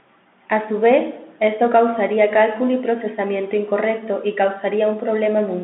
A su vez, esto causaría cálculo y procesamiento incorrecto y causaría un problema